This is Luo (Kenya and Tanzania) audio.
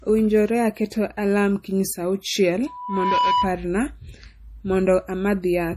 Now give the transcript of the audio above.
Owinjore aketo alarm kiny saa auchiel mondo oparna mondo amadh yath